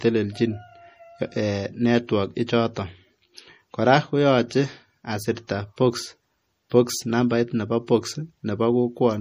teleljin ee netwok ichoton. Kora koyache asirta poks. Poks nambait nebo poks nebo kokwonitok